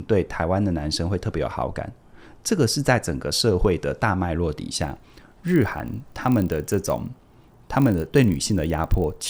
对台湾的男生会特别有好感？这个是在整个社会的大脉络底下，日韩他们的这种他们的对女性的压迫，其